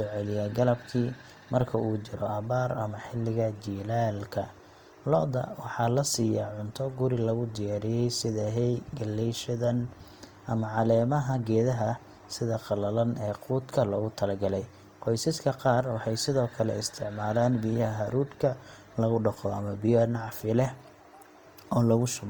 soo celiyaa galabkii. Marka uu jiro abaar ama xilliga jiilaalka, lo’da waxaa la siiyaa cunto guri lagu diyaariyay sida hay, galley shiidan, ama caleemaha geedaha sida qalalan ee quudka loogu talagalay. Qoysaska qaar waxay sidoo kale isticmaalaan biyaha hadhuudhka lagu dhaqo ama biyo nacfi leh oo lagu shubo